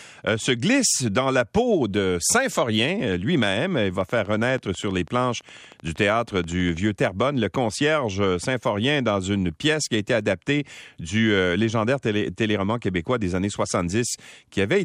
euh, se glisse dans la peau de saint Symphorien euh, lui-même. Il va faire renaître sur les planches du théâtre du Vieux Terbonne le concierge euh, saint Symphorien dans une pièce qui a été adaptée du légendaire téléroman québécois des années 70 qui avait